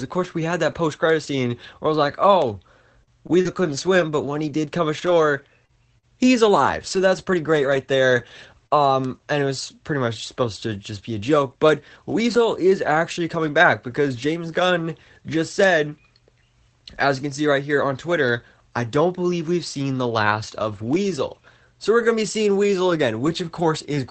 of course, we had that post credit scene where I was like, oh, Weasel couldn't swim, but when he did come ashore, he's alive. So that's pretty great right there. Um, and it was pretty much supposed to just be a joke, but Weasel is actually coming back because James Gunn just said, as you can see right here on Twitter, I don't believe we've seen the last of Weasel. So we're gonna be seeing Weasel again, which of course is